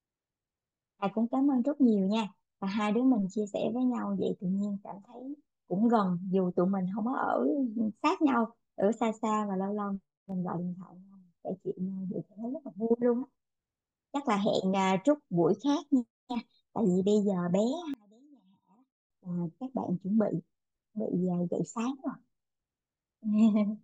À, cũng cảm ơn rất nhiều nha. Và hai đứa mình chia sẻ với nhau vậy tự nhiên cảm thấy cũng gần dù tụi mình không có ở sát nhau, ở xa xa và lâu lâu mình gọi điện thoại nhau, kể chuyện nhau vậy cảm thấy rất là vui luôn á. Chắc là hẹn à, chút buổi khác nha. Tại vì bây giờ bé hai bé nhà Hạ à, các bạn chuẩn bị bị à, dậy sáng rồi.